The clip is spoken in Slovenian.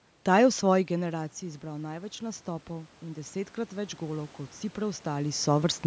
Ta je v svoji generaciji zbral največ nastopov in desetkrat več golov kot vsi preostali sovrstniki